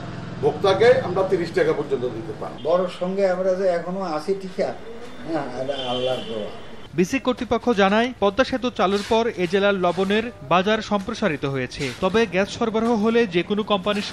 ভোক্তাকে আমরা তিরিশ টাকা পর্যন্ত দিতে পারি বড় সঙ্গে আমরা যে এখনো আছি টিকা হ্যাঁ আল্লাহ বিসি কর্তৃপক্ষ জানায় পদ্মা সেতু চালুর পর এ জেলার লবণের বাজার সম্প্রসারিত হয়েছে তবে গ্যাস সরবরাহ হলে যে কোনো কোম্পানির